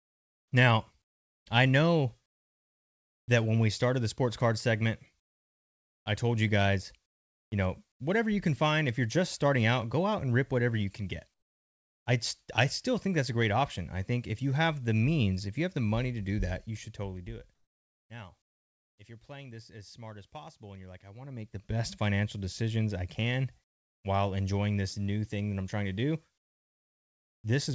now, I know that when we started the sports card segment, I told you guys, you know, whatever you can find, if you're just starting out, go out and rip whatever you can get. I, I still think that's a great option. I think if you have the means, if you have the money to do that, you should totally do it. Now, if you're playing this as smart as possible and you're like, I want to make the best financial decisions I can while enjoying this new thing that I'm trying to do, this is